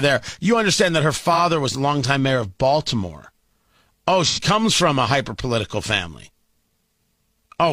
there. You understand that her father was longtime mayor of Baltimore. Oh, she comes from a hyper political family. Oh,